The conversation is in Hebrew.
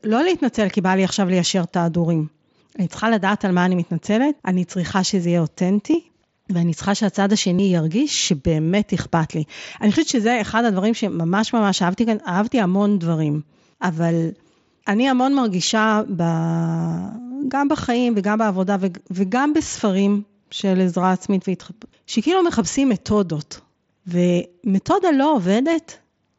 לא להתנצל כי בא לי עכשיו ליישר תהדורים. אני צריכה לדעת על מה אני מתנצלת, אני צריכה שזה יהיה אותנטי, ואני צריכה שהצד השני ירגיש שבאמת אכפת לי. אני חושבת שזה אחד הדברים שממש ממש אהבתי כאן, אהבתי המון דברים, אבל אני המון מרגישה, ב... גם בחיים וגם בעבודה וגם בספרים של עזרה עצמית, והתח... שכאילו מחפשים מתודות, ומתודה לא עובדת,